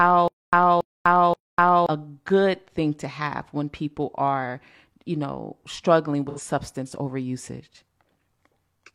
how a good thing to have when people are you know struggling with substance overusage